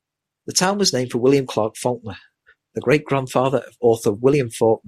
The town was named for William Clark Falkner, the great-grandfather of author William Faulkner.